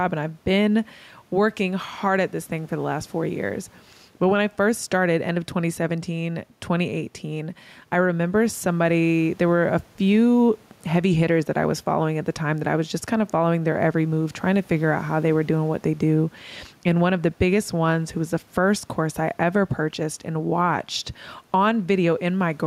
And I've been working hard at this thing for the last four years. But when I first started, end of 2017, 2018, I remember somebody, there were a few heavy hitters that I was following at the time that I was just kind of following their every move, trying to figure out how they were doing what they do. And one of the biggest ones, who was the first course I ever purchased and watched on video in my